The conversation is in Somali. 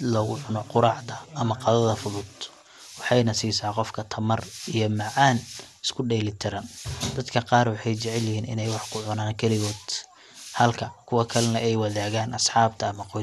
loogu cuno quraacda ama qadada fudud, waxayna siisaa qofka tamar iyo macaan isku dheelitiran. Dadka qaar waxay jecel yihiin inay wax ku cunaan kaligood, halka kuwa kalena ay wadaagaan asxaabta ama